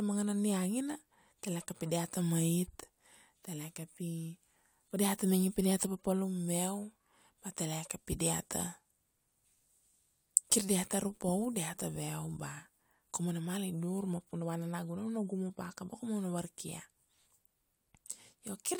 manga na niangina teleke pi dia ta mait, teleke pi pa dia ta mainge pi dia ta papalum meu, ba teleke pi dia ta, kir dia ta ru pa u, dia ta ve u ba kaum mana mal i dur ma pu na vana nagunan u na gumu pa ka boko ma u na varkia. Io kir